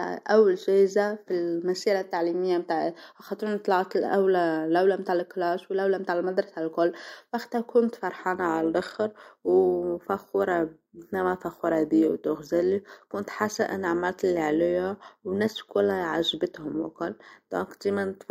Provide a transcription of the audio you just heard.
شعري أول شي جا في المسيرة التعليمية متاعي خاطرى طلعت الأولى اللولة متاع الكلاس والأولى متاع المدرسة الكل وقتها كنت فرحانة على لاخر وفخورة نوا فخورة بيا وتغزيلى كنت أنا عملت اللي عليا والناس كلها عجبتهم وكل طاقتى